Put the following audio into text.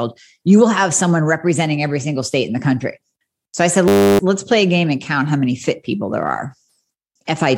you will have someone representing every single state in the country. So I said, let's play a game and count how many fit people there are.